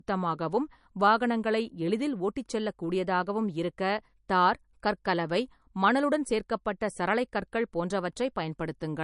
சுத்தமாகவும் வாகனங்களை எளிதில் ஓட்டிச் செல்லக் கூடியதாகவும் இருக்க தார், கற்கலவை, மணலுடன் சேர்க்கப்பட்ட சரளைக் கற்கள் போன்றவற்றைப் பயன்படுத்துங்கள்.